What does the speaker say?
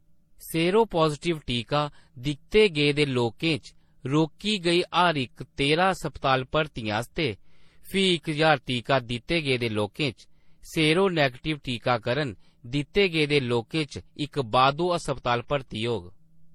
Sero positive टीका दित्ते गेदे लोकें च रोकी गेई हर इक तेरां अस्पताल भर्तियें आस्तै, फी इक ज्हार टीका दित्ते गेदे लोकें च, सेरो निगेटिव टीकाकरण दित्ते गेदे लोकें च इक बाद्धू अस्पताल भर्ती होग।